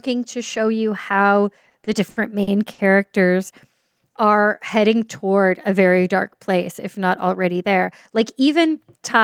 working to show you how the different main characters are heading toward a very dark place, if not already there. Like, even